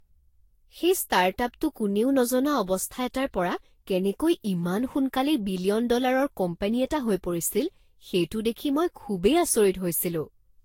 সেই ষ্টাৰ্টআপটো কোনেও নজনা অৱস্থা এটাৰ পৰা কেনেকৈ ইমান সোনকালেই বিলিয়ন ডলাৰৰ কোম্পানী এটা হৈ পৰিছিল সেইটো দেখি মই খুবেই আচৰিত হৈছিলোঁ।